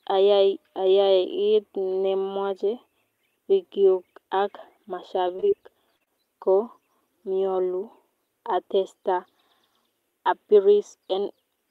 ayai ayai kit nemoche Pikyuk ak mashapik ko mnyolu atesta apiris en